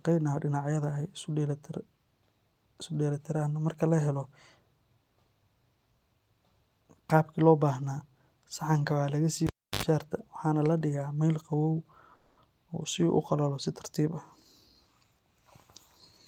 shaqeynayo dhinacyada si ay isu dheellitiraan. Marka la helo qaabkii loo baahnaa, saxanka waxaa laga siibaa miinshaarta waxaana la dhigaa meel qabow si uu u qalalo si tartiib ah.